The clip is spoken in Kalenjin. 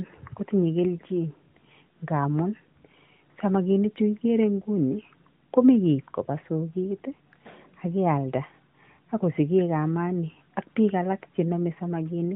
kotinyee keljin ngamun samakinik chuu ikere inguni komaa keib kobaa soket tii ak kialda ak kosiken kamani ak bik alak chenome samaikini